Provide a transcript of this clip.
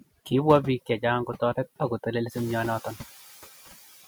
Kipwa piik chechang kotoret ak kotelelsi myonoton